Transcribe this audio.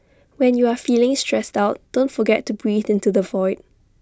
when you are feeling stressed out don't forget to breathe into the void